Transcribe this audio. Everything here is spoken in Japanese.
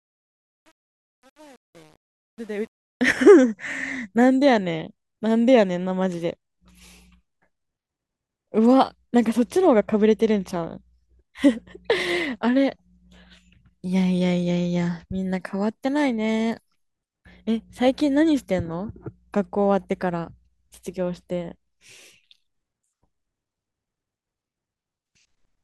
お前って、だってう なんでやねん。なんでやねんな、マジで。うわ、なんかそっちの方がかぶれてるんちゃう あれ。いやいやいやいや、みんな変わってないね。え、最近何してんの学校終わってから、卒業して。